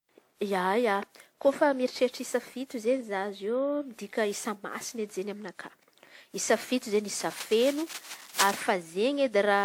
Ia ia kôfa mieritreritry isa fito izen̈y za zao midika isa masin̈a izen̈y aminakà. Isa fito izen̈y isa feno ary fa izen̈y edy